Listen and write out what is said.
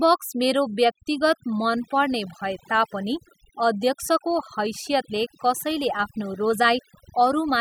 box मेरो व्यक्तिगत मनपर्ने भए तापनि अध्यक्षको हैसियतले कसैले आफ्नो रोजाइ अरूमाथि